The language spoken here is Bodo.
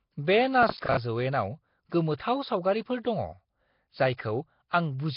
बे नाजका जौयेनाव गोमोथाव सावगारिफोर दङ, जायखौ आं